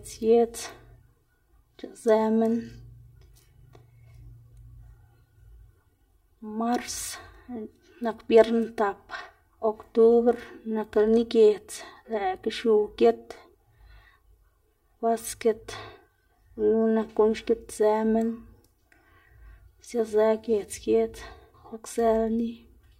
giedz xc̲h̲aꞌzë minn, mars nak biern tap, oktubr nak lni giedz lëꞌkga xiu ugit, basket gunu nak guꞌn xgitzë minn siazë giedz giedz siazë c̲h̲akzë lni.